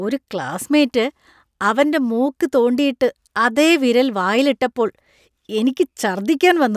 ഒരു ക്ലാസ്മേറ്റ്‌ അവന്റെ മൂക്ക് തോണ്ടിയിട്ട് അതേ വിരൽ വായിൽ ഇട്ടപ്പോൾ എനിക്ക് ഛര്‍ദിക്കാന്‍ വന്നു.